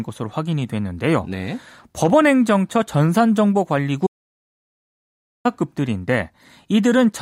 것으로 확인이 됐는데요. 네. 법원행정처 전산정보관리국 주사급들인데 이들은